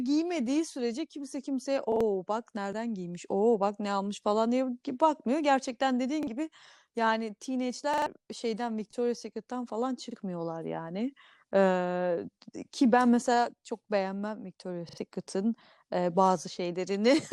giy giymediği sürece kimse kimseye o bak nereden giymiş, o bak ne almış falan diye bakmıyor. Gerçekten dediğin gibi yani teenage'ler şeyden Victoria's Secret'tan falan çıkmıyorlar yani. Ee, ki ben mesela çok beğenmem Victoria's Secret'ın e, bazı şeylerini.